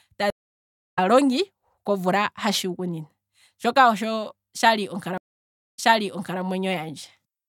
longi komvula hashugunina, shoka osho shali onkalamwenyohandje.